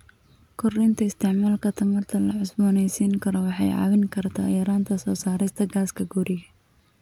Kordhinta isticmaalka tamarta la cusboonaysiin karo waxay caawin kartaa yareynta soo saarista gaaska guri.